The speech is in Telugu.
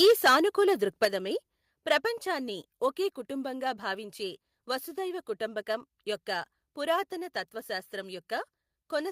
ఈ సానుకూల దృక్ఫధమే, ప్రపంచాన్ని ఒకే కుటుంబంగా భావించే వసుధైవ కుటుంబకం యొక్క పురాతన తత్వశాస్త్రం యొక్క